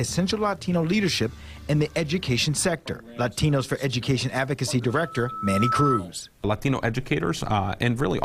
essential Latino leadership in the education sector. Latinos for Education Advocacy Director Manny Cruz. Latino educators uh, and really